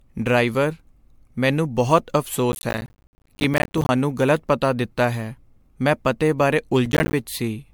Driver! ਮੈਨੂੰ ਬਹੁਤ ਅਫ਼ਸੋਸ ਹੈ ਕਿ ਮੈਂ ਤੁਹਾਨੂੰ ਗ਼ਲਤ ਪਤਾ ਦਿੱਤਾ ਹੈ। ਮੈਂ ਪਤੇ ਬਾਰੇ ਉਲਝਣ ਵਿੱਚ ਸੀ।